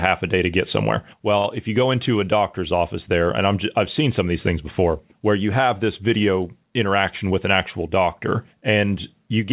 half a day to get somewhere. Well, if you go into a doctor's office there, and I'm j- I've seen some of these things before, where you have this video interaction with an actual doctor, and you get